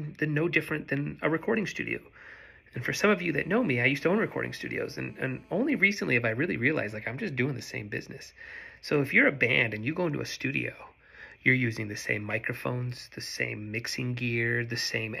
am the no different than a recording studio. And for some of you that know me, I used to own recording studios, and, and only recently have I really realized like I'm just doing the same business. So if you're a band and you go into a studio you're using the same microphones, the same mixing gear, the same